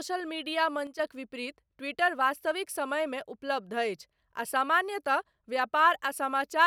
social media मञ्चक विपरीत Twitter वास्तविक समयमे उपलब्ध अछि आ सामान्यतः व्यापार आ समाचार